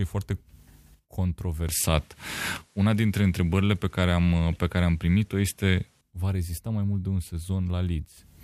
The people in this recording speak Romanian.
e foarte controversat. Una dintre întrebările pe care am, pe care am primit-o este va rezista mai mult de un sezon la Leeds?